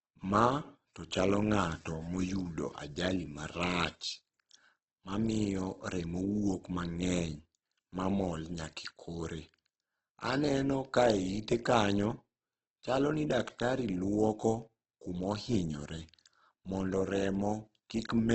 Ma tochalo ng'ato moyudo ajali marach. Mamiyo remo wuok mang'eny mamol nyak ekore. Aneno ka e ite kanyo chalo ni daktari luoko kuma ohinyore mondo remo kik